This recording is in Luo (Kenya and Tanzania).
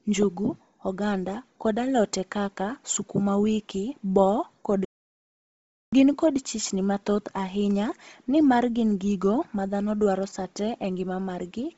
njugu, oganda, kod alote kaka sukumawiki, boo, kod Gin kod chichni mathoth ahinya, nimar gin gigo ma dhano dwaro sate e ngima margi